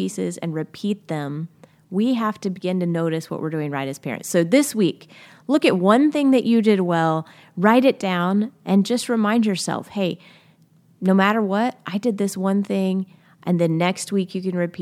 pieces and repeat them, we have to begin to notice what we're doing right as parents. So this week, look at one thing that you did well, write it down, and just remind yourself hey, no matter what, I did this one thing. And then next week you can repeat